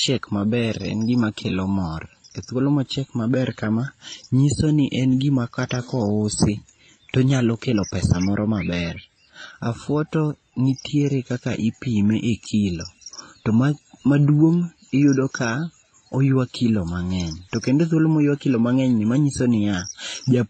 mochiek maber en gima kelo mor, e thuolo mochiek maber kama nyisoni en gim akata kousi tonyalo kelo pesa moro maber. Afuoto nitierekaka ipime e kilo, to maduong iyudo ka oywa kilo mang'eny to kendo e thuolo moywa kilo mang'eny ni manyiso niya,